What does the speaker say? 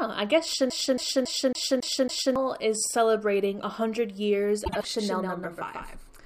I guess Chanel is celebrating 100 years of Chanel number no. 5. So they're